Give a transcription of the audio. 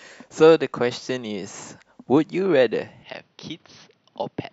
so the question is would you rather have kids or